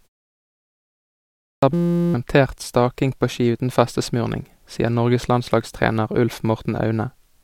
Da blir garantert staking på ski uten festesmurning , sier Norges landslagstrener Ulf Morten Aune.